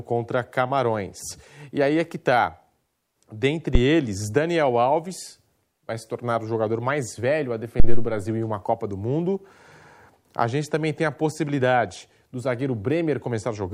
contra Camarões. E aí é que tá dentre eles Daniel Alves, vai se tornar o jogador mais velho a defender o Brasil em uma Copa do Mundo. A gente também tem a possibilidade do zagueiro Bremer começar